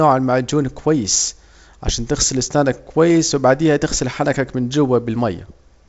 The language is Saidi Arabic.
نوع المعجون كويس عشان تغسل سنانك وبعديها تغسل حنكك من جوه بالمياه